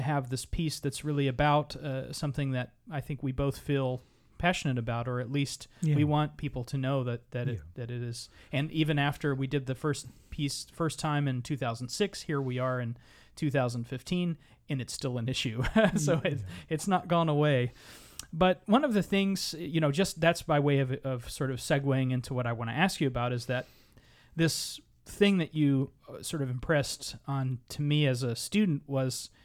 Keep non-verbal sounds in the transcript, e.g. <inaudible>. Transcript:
have this piece that's really about uh, something that I think we both feel passionate about, or at least yeah. we want people to know that that it, that it is. And even after we did the first piece first time in 2006, here we are in 2015, and it's still an issue. <laughs> so yeah. it, it's not gone away. But one of the things, you know, just that's by way of, of sort of segueing into what I want to ask you about is that this thing that you uh, sort of impressed on to me as a student was